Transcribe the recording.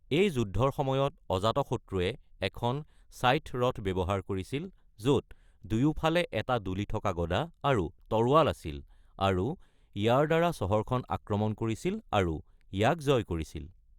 এই যুদ্ধৰ সময়ত, অজাতশত্ৰুৱে এখন ছাইথ-ৰথ ব্যৱহাৰ কৰিছিল, য'ত দুয়োফালে এটা দুলি থকা গদা আৰু তৰোৱাল আছিল আৰু ইয়াৰ দ্বাৰা চহৰখন আক্ৰমণ কৰিছিল আৰু ইয়াক জয় কৰিছিল।